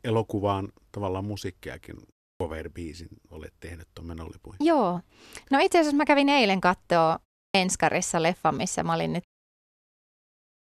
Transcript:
elokuvaan tavallaan musiikkiakin cover-biisin olet tehnyt tuon menolipuin. Joo. No itse asiassa mä kävin eilen katsoa Enskarissa leffa, missä mä olin nyt eka kertaa mukana ja se oli